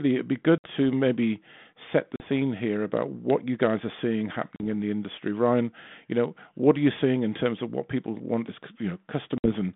it'd be good to maybe set the scene here about what you guys are seeing happening in the industry. Ryan, you know, what are you seeing in terms of what people want as you know customers and